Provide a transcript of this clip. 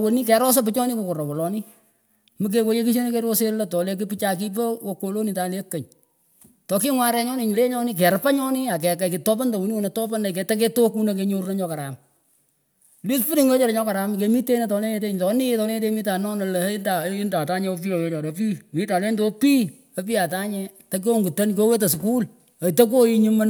wenih kerosah lat tolekit pchah kipah ukoloni chaleh kany tohkingun areh nyonih nyuh lenyonih keripah nyu nih akehhketopandah wenih wenah topanay keteketokunh kenyorunah nyah karam wechara nyoh karam teketokunan kenyorunah nyoh karam wechara nyoih karam tikemitenah tolenyetenyih toniyeh tolenyeteh mitah nonah lah ei tah endah apuh wechara apih mitan endah apih apih atahnyeh tekyohngitan kyowetah skull aitokoyih nyuh munu